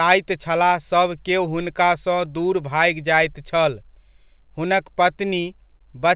छलाह सभ केओ हुनकासँ दूर भागि जाइत छल। हुनक पत्नी,